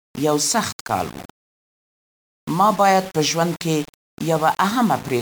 یو سخت کال و. ما باید په ژوند کې یوه اهمه